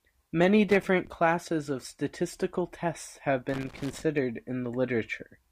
Many different classes of statistical tests have been considered in the literature.